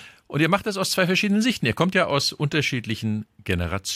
Und ihr macht das aus zwei verschiedenen Sichten. Ihr kommt ja aus unterschiedlichen Generationen.